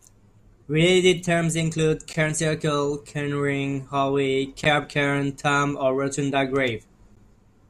Related terms include "cairn circle", "cairn ring", "howe", "kerb cairn", "tump" or "rotunda grave".